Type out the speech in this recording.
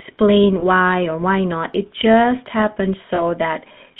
explain why or why not. It just happened so that